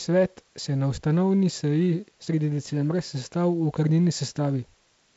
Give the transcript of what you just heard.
svet se je na ustanovni seji sredi decembra sestal v okrnjeni sestavi.